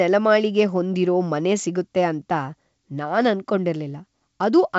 ನೆಲಮಾಳಿಗೆ ಹೊಂದಿರೋ ಮನೆ ಸಿಗುತ್ತೆ ಅಂತ ನಾನ್ ಅನ್ಕೊಂಡಿರ್ಲಿಲ್ಲ - ಅದು